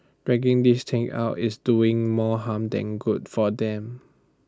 dragging this thing out is doing more harm than good for them